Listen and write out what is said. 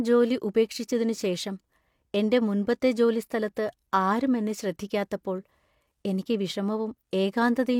ജോലി ഉപേക്ഷിച്ചതിനുശേഷം എന്‍റെ മുൻപത്തെ ജോലിസ്ഥലത്ത് ആരും എന്നെ ശ്രദ്ധിക്കാത്തപ്പോൾ എനിക്ക് വിഷമവും ഏകാന്തതയും